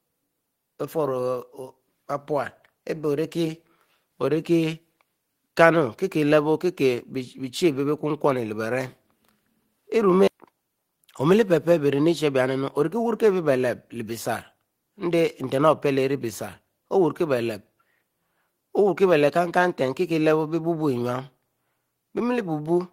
bipule abiy ò eriki-mu. Ò eriki canue kike. bichue abiyie bicucunolébiren erume òmele pele be-reneche abinunue ò eriki wurikebile bisare enjie nten á ò pelo abiyie erilebischre. Ò wukibile cancannten.